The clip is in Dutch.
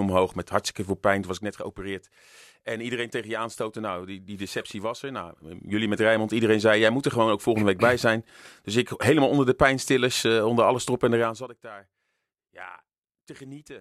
omhoog, met hartstikke veel pijn. Toen was ik net geopereerd. En iedereen tegen je aanstoten. Nou, die, die deceptie was er. Nou, jullie met Rijmond, iedereen zei, jij moet er gewoon ook volgende week bij zijn. Dus ik helemaal onder de pijnstillers, eh, onder alles erop en eraan, zat ik daar. Ja, te genieten.